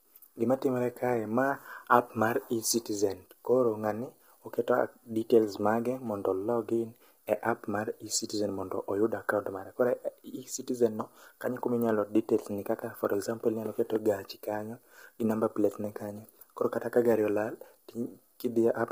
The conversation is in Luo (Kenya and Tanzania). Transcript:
Gima timore kae, ma app mar e-Citizen. To koro ng'ani oketo details mage mondo o log in e app mar e-Citizen mondo oyud akaont mare. Koro e-Citizen no kanyo e kuminyalo details ni kaka for example inyaketo gachi kanyo gi number plate ne kanyo. Koro kata ka gari olal, ti kidhi e app